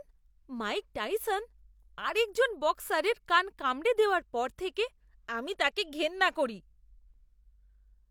Mic Tyson আরেকজন বক্সারের কান কামড়ে দেওয়ার পর থেকে আমি তাঁকে ঘেন্না করি।